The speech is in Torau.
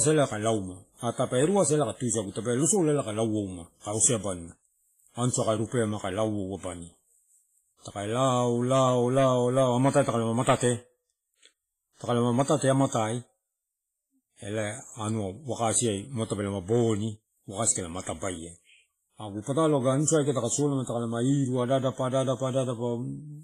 elae kae lauma, ahtape eruasa elae ka tugusa, tape losola elai kae laooma, kae ose abanima. Anusa kae ropeama kae lavou abani. Takae lao- lao- lao- lao amatai taalama matate. Takalama matate amatai, elai anua wakasia umado tapelema boni wakasi kalama atabaia. Agu patalo aga anusai taka solama taka lama iruu, ada adapa, ada adapa,